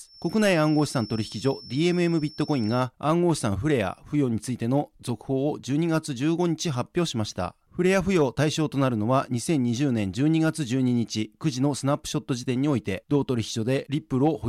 国内暗号資産取引所 DMM ビットコインが暗号資産フレア付与についての続報を12月15日発表しました。フレア付与対象となるのは2020年12月12日9時のスナップショット時点において同取引所でリップルを保